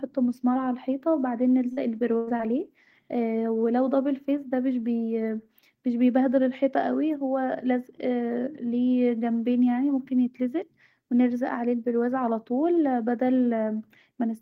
نحط مسمار علي الحيطة بعدين نلزق البرواز عليه ولو دابل فيس مش بيبهدل الحيطه اوي وهو لزق بالجنبين يعني ممكن يتلزق ونلزق عليه البرواز علي طول بدل ما